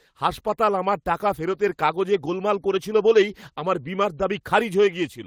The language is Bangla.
হাসপাতাল আমার টাকা ফেরতের কাগজে গোলমাল করেছিল বলেই আমার বীমার দাবি খারিজ হয়ে গিয়েছিল।